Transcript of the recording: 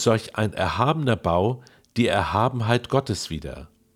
solch ein erhabener Bau die Erhabenheit Gottes wider.